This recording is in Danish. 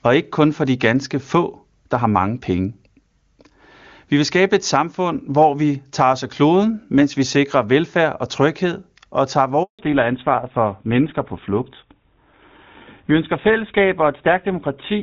og ikke kun for de ganske få, der har mange penge. Vi vil skabe et samfund, hvor vi tager os af kloden, mens vi sikrer velfærd og tryghed, og tager vores del af ansvaret for mennesker på flugt. Vi ønsker fællesskab og et stærkt demokrati,